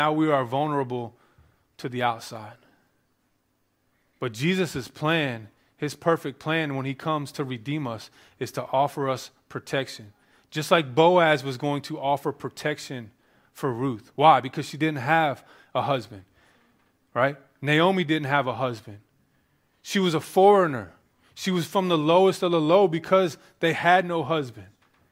now we are vulnerable to the outside. But Jesus' plan, his perfect plan when he comes to redeem us, is to offer us protection. Just like Boaz was going to offer protection for Ruth. Why? Because she didn't have a husband, right? Naomi didn't have a husband. She was a foreigner. She was from the lowest of the low because they had no husband.